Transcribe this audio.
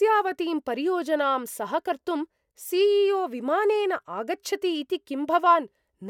समस्यावतीं परियोजनां सहकर्तुं सि.ई.ओ. विमानेन आगच्छति इति किं भवान्